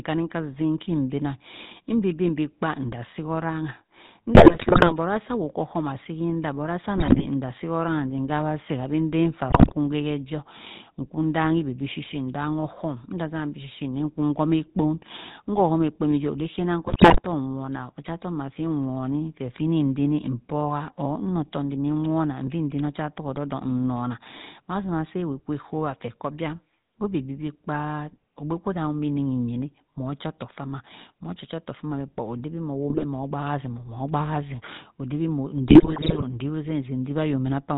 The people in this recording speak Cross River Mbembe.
nkhanika zien nkibina ibin bin bi kpa nza si horangha nza za si ohurangha but asi awoh okum asi nza but asi ana de nza si orhangha ndi bawasi cambinde faa doh nku he he joh nku danghi beh bishi nzangho ohum nzang zang bishi nku home kpun nhuhumeh kpon deh kenna nkoh cha itohk nwonah occaitoh feh khi woni ndinor ochaitoh odoh doh nwonana mazima seh ewoh kho kowah khe koh bia obi bi kpa ogbe kwa imi yini moh chotohk farman moh chi chotohk farman odey bi moh moh woha me moh bahazim moh baha zim ode bindowo zeh oh nduwozeh ndowi ayomina kwam